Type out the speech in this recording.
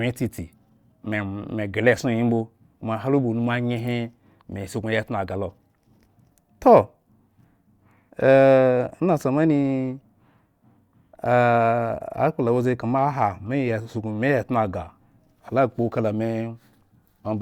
tsitsi me-me ghre lo eson yhre mbo koma harba umimanyehe me sauknu me ya tnah agah lo "toh” in tsamani akpla waye kama aha. Me ya sauknu me ya tnah agah la kpo ka la me omba